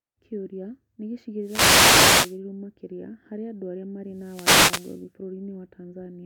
Kĩũria: Nĩ gĩcigĩrĩra kĩrĩkũ kĩagĩrĩru makĩria harĩ andũ arĩa marĩ na wathe wa ngothi bũrũri-inĩ wa Tanzania?